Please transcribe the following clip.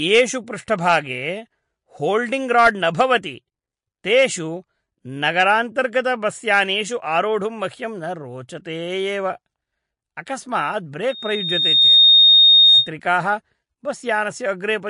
येषु पृष्ठभागे holding rod न भवति तेषु नगरान्तर्गतबस्यानेषु आरोढुं मह्यं न रोचते एव, अकस्मात् ब्रेक् प्रयुज्यते चेत् यात्रिकाः बस्यानस्य अग्रे